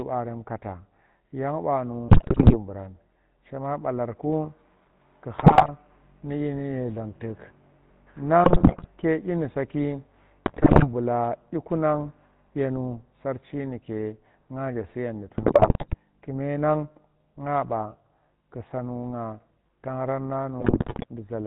barem kata yang ba nu tun duburan chem balar ku ku khanu nyeedlan tuk na ke dyinu saki tan bula dyiku nang yenu sarchi nuke nga nje suyen nu tunba kume nang nga ba kusa nu nga ta ran na nu zalale